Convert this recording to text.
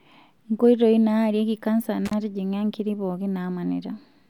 Nkoitoi naarieki kansa natijing'a nkiri pookin naamanita.